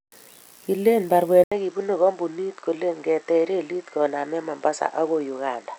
kileni baruet ne kibunu kampunit kole ketech relit koname Mombasa akoi Uganda.